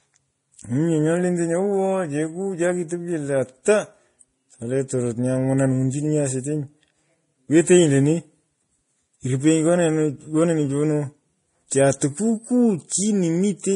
mominye nyo lentenyi awa cheku cha kitopyo lo. ata atoleyee tororot nya ngwonan. ngwanichininyi asetenyi. wetenyi lonee. rupenyi konenichono. Tyaa tukukuu chini mitenyi